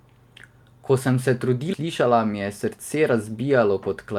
Ko sem se trudila, slišala, mi je srce razbijalo kot